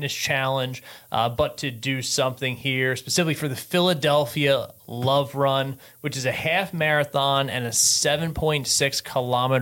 challenge, uh, but to do something here specifically for the Philadelphia Love Run, which is a half marathon and a 7.6 kilometer